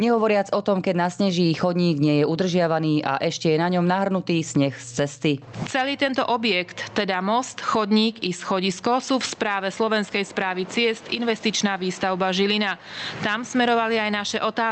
Nehovoriac o tom, keď sneží chodník nie je udržiavaný a ešte je na ňom nahrnutý sneh z cesty. Celý tento objekt, teda most, chodník i schodisko, sú v správe Slovenskej správy ciest investičná výstavba Žilina. Tam smerovali aj naše